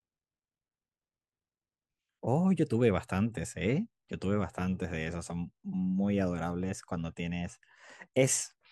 Oh, yo tuve bastantes, ¿eh? Yo tuve bastantes de esos. Son muy adorables cuando tienes... Es,